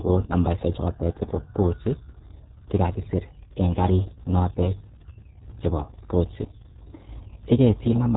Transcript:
ko nambaishek chotet chebo pochi che kakisir en karit notet chebo pochi ye kaichil